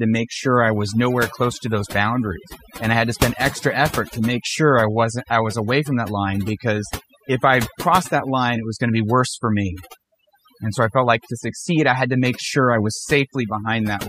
to make sure I was nowhere close to those boundaries. And I had to spend extra effort to make sure I wasn't I was away from that line because if I crossed that line, it was going to be worse for me. And so I felt like to succeed, I had to make sure I was safely behind that